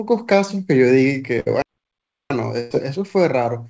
pocos casos que yo diga que, bueno, eso, eso fue raro,